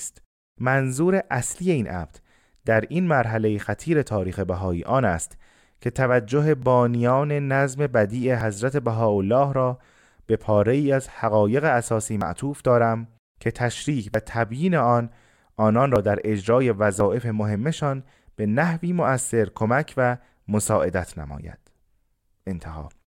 نیست منظور اصلی این عبد در این مرحله خطیر تاریخ بهایی آن است که توجه بانیان نظم بدیع حضرت بهاءالله را به پاره ای از حقایق اساسی معطوف دارم که تشریح و تبیین آن آنان را در اجرای وظایف مهمشان به نحوی مؤثر کمک و مساعدت نماید انتها